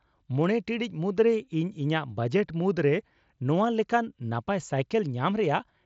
᱕ ᱴᱤᱲᱤᱡ ᱢᱩᱫᱽᱨᱮ ᱤᱧ ᱤᱧᱟᱹᱜ ᱵᱟᱡᱮᱴ ᱢᱩᱫᱽᱨᱮ ᱱᱚᱶᱟ ᱞᱮᱠᱟᱱ ᱱᱟᱯᱟᱭ ᱥᱟᱭᱠᱮᱞ ᱧᱟᱢ ᱨᱮᱭᱟᱜ